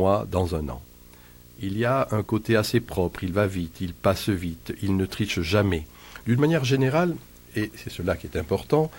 mois, dans un an. Il y a un côté assez propre, il va vite, il passe vite, il ne triche jamais. D'une manière générale, et c'est cela qui est important,